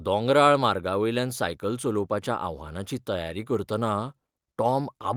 दोंगराळ मार्गावयल्यान सायकल चलवपाच्या आव्हानाची तयारी करतना टॉम